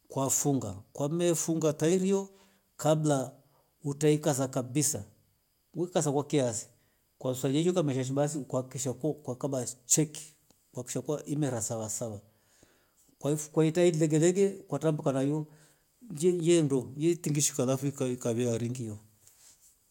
ukafunga kwamefunga tairi ya kabla utame kasa tairi yo kabisa wekasa kwa kiasi kwa kisha basi ukakaba sheki imeraa sawasawa ili legelege ukatambuka nayo yetingishika alafu ikameharikiho.